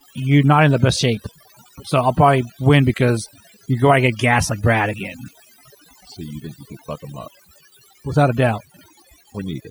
you're not in the best shape. So I'll probably win because you're going to get gassed like Brad again. So you think you could fuck him up? Without a doubt. We need to get